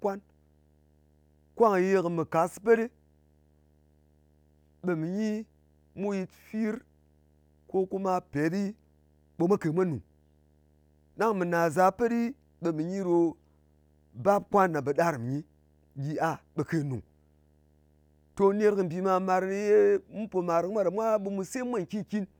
Kwang ye mɨ kas pet ɗɨ ɓe mɨ nyi mu yɨt fir, ko kuma petɗɨ ɓe mwà kè mwa nùng. Ɗang mɨ nāzā pet ɗɨ, ɓe nyi ɗo bap-kwan, ɗa ɓe ɗar mɨ nyi gyi a, ɓe kè nùng. To, ner kɨ mbì màr-màr nè yè mu pò màr kɨ mwa ɗa mwa, ɓe mù sem mwa nkin-kin.